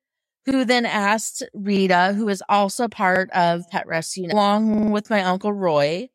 who then asked Rita, who is also part of Pet Rescue, along with my uncle Roy,